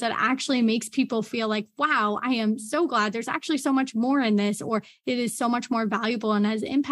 that actually makes people feel like, wow, I am so glad there's actually so much more in this, or it is so much more valuable and has impacted